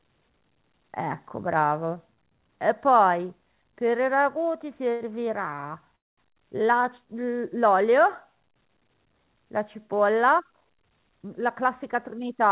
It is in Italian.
Ecco, bravo. E poi per il ragù ti servirà la c- l- l'olio, la cipolla, la classica trinità,